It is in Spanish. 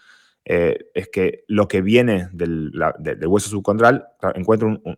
eh, es que lo que viene del, hueso subcontral encuentra un,